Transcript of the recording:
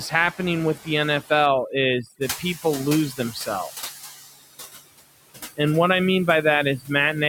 is happening with the NFL is that people lose themselves. And what I mean by that is Matt